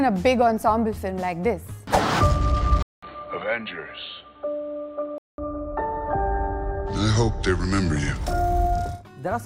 in a big ensemble film like this. Avengers. I hope they remember you. There are